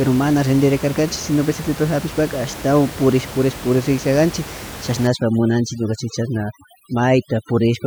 péro mana rinderik kanchik sino bicicletata japishpaka ashatawan purish pusrish purish riksha kanchik chashnashspa munachik ñukanchik chashna mayta purishpa